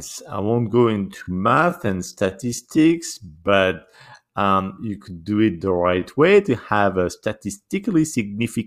I won't go into math and statistics, but um, you could do it the right way to have a statistically significant